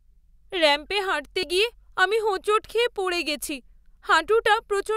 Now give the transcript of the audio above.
র‍্যাম্পে হাঁটতে গিয়ে আমি হোঁচট খেয়ে পড়ে গেছি। হাঁটুটা প্রচণ্ড